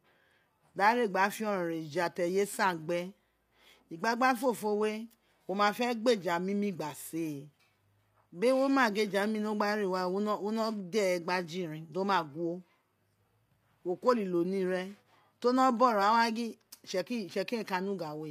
da ghan re gba ra fe oronron eja ta eye san gbe gbagbafofo we wino ma fe gba eja mimi wino gba re wawe wo wino dere gba jighirin do ma gwo wo ko elilo ni ren to no bogho aghan wa gin itsekiri itsekiri e wa ne ugha we